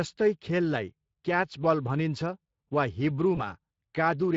यस्तै खेललाई क्याचबल भनिन्छ वा हिब्रूमा कादुरेसेट।